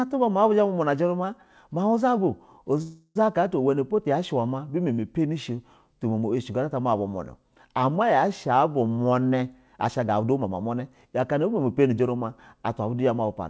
iyi gana tu ba maw bu zha ma bu muna ujuruma mau zaba za aka ato wuenipo bememe pani shijurumo yashi a bumu ni asha du dub u baimama murini aka na abu mama pani ujuruma. Ata beue du zha mabu pana